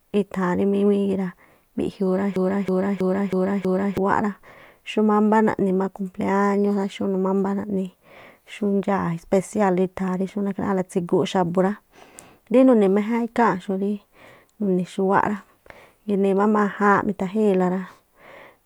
I̱tha̱an rí míŋuíí gii̱ rá mbiꞌjiuu rá, xúwáꞌ rá, xúmá naꞌni mbá kumpleáñós ja rá, xú naꞌni mámbá xú ndxaa̱ especial xurí nakhráꞌjáa̱nꞌla tsiguu xa̱bu̱ rá. Xúrí nuni̱ méjáánꞌ ikháa̱nꞌxu̱ rá rí nu̱ni̱ xúwáꞌ rá, gi̱nii má majaanꞌ mitha̱gii̱la rá,